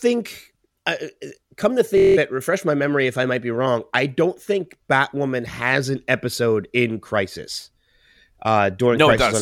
think. Uh, come to think it, refresh my memory if I might be wrong. I don't think Batwoman has an episode in Crisis uh, during no, Crisis on